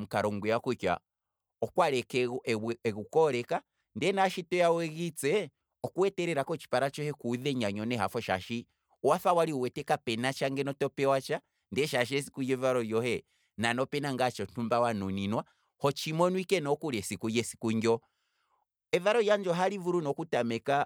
momukalo ngwiya kutya ano okwa egu kooleka, ndee nashi tiya wugiitse oku wete lela kotshipala tshohe kuudha enyanyu shashi owafa wali wu wete kape natsha ngeno to pewatsha, ndee shaashi esiku lyevalo lyohe nani opena ngaa tsho ntumba wanuninwa, hotshi mono ike nokuli esiku lyesiku ndyoo, evalo lyandje ohali vulu ne okutameka,